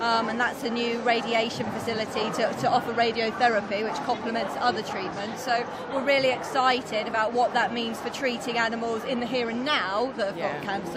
and that's a new radiation facility to, to offer radiotherapy, which complements other treatments. So we're really excited about what that means for treating animals in the here and now that have yeah. got